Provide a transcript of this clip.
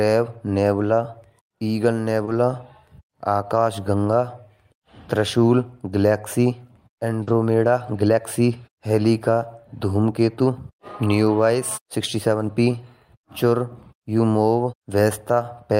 Crave nebula eagle nebula. आकाश गंगा त्रिशूल गैलेक्सी एंड्रोमेडा गैलेक्सी हेले का धूमकेतु। न्यू बाइस सड़सठ पी चूर योवर व्यास्था,